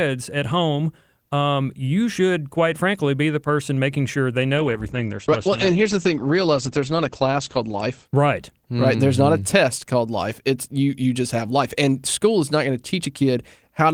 kids at home. Um, you should, quite frankly, be the person making sure they know everything they're supposed right. well, to. Know. And here's the thing: realize that there's not a class called life. Right. Right. Mm-hmm. There's not a mm-hmm. test called life. It's you. You just have life, and school is not going to teach a kid how